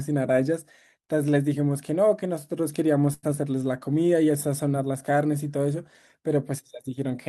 cocinar a ellas, tras les dijimos que no, que nosotros queríamos hacerles la comida y sazonar las carnes y todo eso, pero pues ellas dijeron que